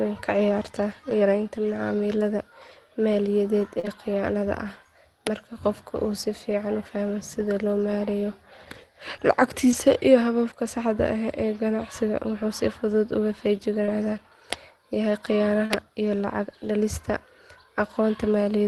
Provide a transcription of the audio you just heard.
weyn ka ciyaartaa yareynta macaamillada maaliyadeed ee khiyaanada ah marka qofka uu si fiican u fahmo sida loo maareeyo lacagtiisa iyo hababka saxda ah ee ganacsi wuxuu si fudud uga feejigan yahay khiyaanadaha iyo lacag-dhalista aqoonta maaliyadeed